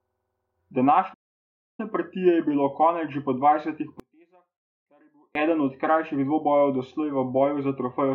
Današnje partije je bilo konec že po dvajsetih potezah, kar je bil eden krajših dvobojev doslej v boju za trofejo